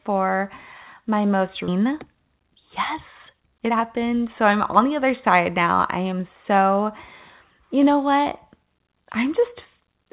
for my most wedding. Yes, it happened. So I'm on the other side now. I am so, you know what? I'm just